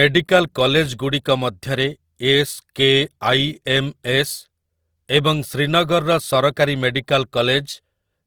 Medical କଲେଜଗୁଡ଼ିକ ମଧ୍ୟରେ S. K. I. M. S. ଏବଂ ଶ୍ରୀନଗରର ସରକାରୀ ମେଡିକାଲ୍ କଲେଜ